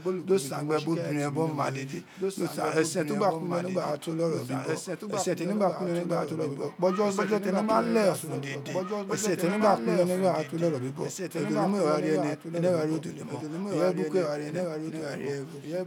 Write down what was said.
gbe olutun nii ti o tri kale tin mi ni ubo we, do san gbe biri ebiren biri oma dede, esen ti gba kuri ilolo owun o gba to orobibo esen tene gba kun ilo li owun ene gba ra to oro bibo kpojokpo fo tene ma lefun dede esen tene gba kuri iloli ene wa gba ra to iloli orobibo, odelemon ee wa ri ene ene ee wa ri odelelmon ireye